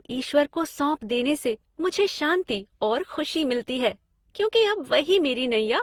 ईश्वर को सौंप देने से मुझे शांति और खुशी मिलती है क्योंकि अब वही मेरी नैया